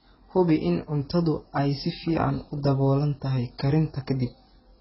Hubi in cuntadu ay si fiican u daboolan tahay karinta ka dib.